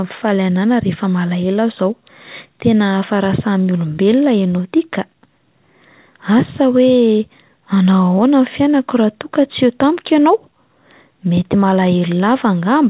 mampifaly anahy na rehefa malahelo aza aho. Tena hafa raha samy olombelona ianao 'ty ka! Asa hoe hanao ahoana ny fiainako raha toa ka tsy eo tampoka ianao? Mety malahelo lava angamba!"